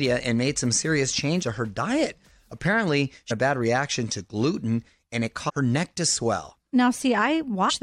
and made some serious changes to her diet. Apparently, she's a bad reaction to gluten and it caused her neck to swell. Now, see, I watched